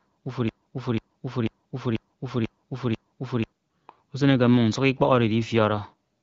ufuri usin e ke mmoñ usuk ikpọk oro idifiọrọ